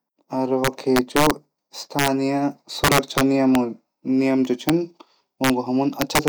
दीण वखा जू स्थानीय सुरक्षा नियमों ऊंक हमन अछा से